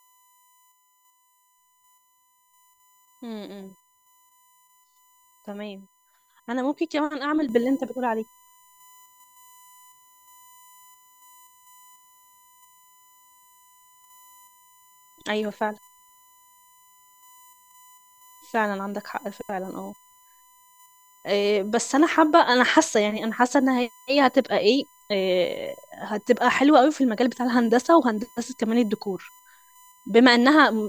مم. تمام أنا ممكن كمان أعمل باللي أنت بتقول عليه أيوه فعلا فعلا عندك حق فعلا اه إيه، بس انا حابه انا حاسه يعني انا حاسه ان هي هتبقى ايه إيه، هتبقى حلوه قوي في المجال بتاع الهندسه وهندسه كمان الديكور بما انها م-